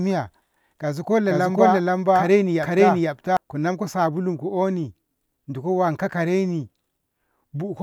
kimiya kauso ko lalamba kareni yabta ko namko sabulun ko oni dukko wanka kareni buoko